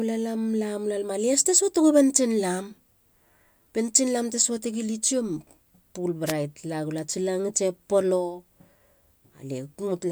mula lam. lamula. lia has te suategu bentsin lamp. bentsin lamp te suategi lie tsiom. pul brait. lagula tsi langits e polo balie gum